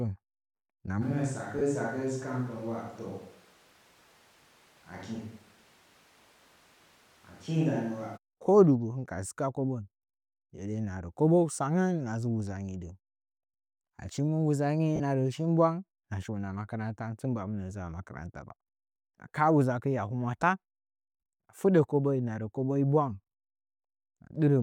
hɨna mɨnə tsakə’ə tsakə’ə tsikankɨn naa toh aki aki ga nəwa ko dugu hɨnka tsɨka kobon ndeni hɨna rəkobo sangən hɨna dəɨ wuzangi dɨn achimɨ wuzangi bwanghɨnashi shi una makaranta tɨri mba dzu a makaranta ba hɨna ka’a makaranta ba hɨna ka’a wuzakzi a hɨmwa tan ka fidə kobəi hɨna rə koboi bwanga hɨna dɨrə